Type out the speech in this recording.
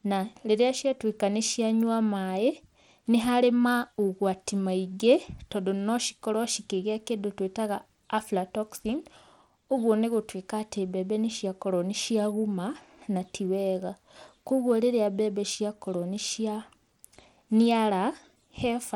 na rĩrĩa ciatwĩka nĩcianyua maĩ, nĩharĩ ma ũgwati maingĩ, tondũ nocikorwo cikĩgĩa kĩndũ tuĩtaga aflatoxin ũguo nĩgũtuĩka atĩ mbembe nĩciakorwo nĩciaguma, na ti wega, koguo rĩrĩa mbembe ciakorwo nĩcia niara, he